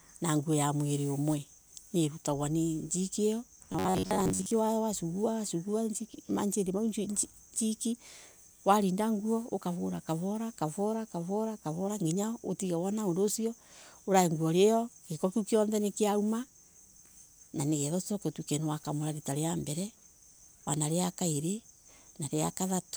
nguo ya mwili umwe niuratagwa ni njiki na warinda na njiki io majili mau njiki warinda nguo ukavura kavola kavola nginya utige giko kiothenikiauma na nigetha akamuri rita ria mbele na rikairi na ria kathatu